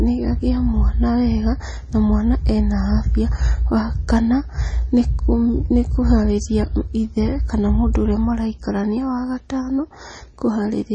nĩ agĩa mwana wega na mwana ena afya. Wakana nĩ kũharĩria ithe kana mũndũ ũrĩa maraikarania. Wagatano nĩ kũharĩrĩria